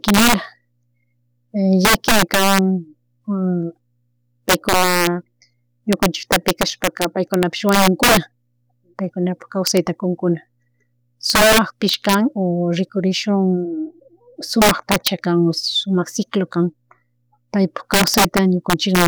shakinala, llakimika paykuna ñukanchikta pikashpaka paykunapish wañunkuna. Pawkunapuk kawsayta kunkuna sumakpish kan o rikurishun sumak pacha kan o sumak ciclo kan paypuk kawsayta ñukunchikmun